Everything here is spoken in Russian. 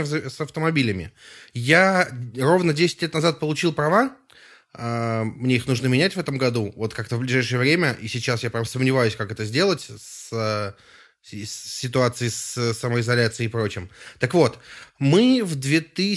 с автомобилями. Я ровно 10 лет назад получил права, а, мне их нужно менять в этом году, вот как-то в ближайшее время, и сейчас я прям сомневаюсь, как это сделать с, а, с ситуацией с самоизоляцией и прочим. Так вот, мы в